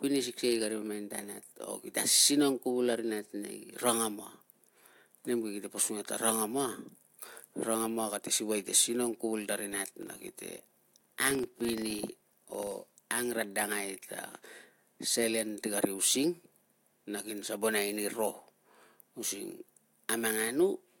pini siksikei kari mamain ta nat o kita asinong kuvul a ri nat nei rangama, nem ke kite posong ia ta rangama. Rangama kate siwa i te sinong kuvul ta ri nat na kite ang pini o ang radangai ta selen ti kari using na kin sabonai ni ro using a manganu,